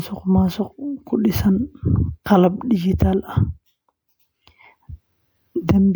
musuqmaasuq ku dhisan qalab dijitaal ah.